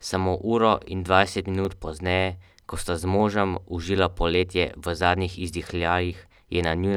Samo uro in dvajset minut pozneje, ko sta z možem užila poletje v zadnjih izdihljajih, je na